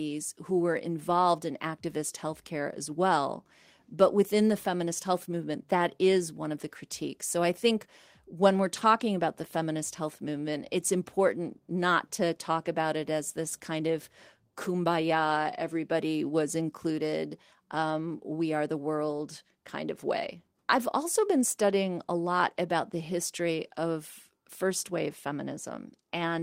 who were involved in activist healthcare as well. But within the feminist health movement, that is one of the critiques. So I think when we're talking about the feminist health movement, it's important not to talk about it as this kind of kumbaya, everybody was included, um, we are the world kind of way. I've also been studying a lot about the history of first wave feminism and